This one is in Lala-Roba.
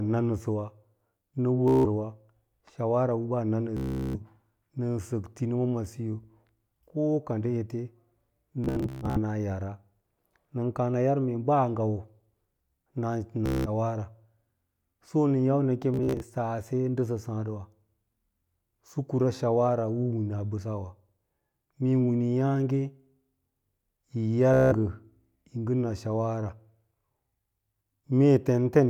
ɓnanɚsɚwa, nɚ wɚrsɚwa shawara u ɓaa nanɚsɚsiyo nɚn sɚk tinimo ma siyo ko ka nɗɚ ete nɚn kàà na yara, nɚn kàà nɚ yan baa ngawo naa na shawara so nɚn yau nɚ kemei saase ndɚsɚ sààɗiwa sɚ kura shawara u winaɓɚsawa, mee wineyààge yi yar ngɚ yingɚ na shawara mee tentene.